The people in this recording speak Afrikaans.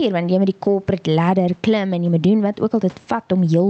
want jy met die corporate ladder klim en jy moet doen wat ook al dit vat om heel